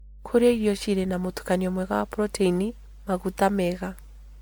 Kũrĩa irio cirĩ na mũtukanio mwega wa proteini, maguta mega